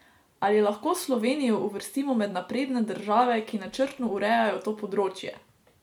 Ali lahko Slovenijo uvrstimo med napredne države, ki načrtno urejajo to področje?